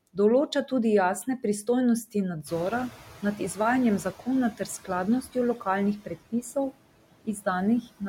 Določa tudi jasne pristojnosti nadzora nad izvajanjem zakona ter skladnostjo lokalnih predpisov, izdanih